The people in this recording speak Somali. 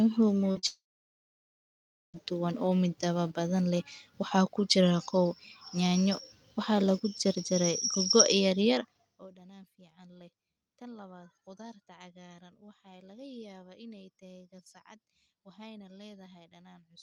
wuxuu mujinaaya duban oo midaba badan leh, waxaa kujiro, kow nyanyo, waxaa lagu jarjare go yaryar oo danaan fican leh, tan labaad qudaarta cagaaran waxaa laga yaaba inaay tahay gasacad, waxaayna ledahay danaan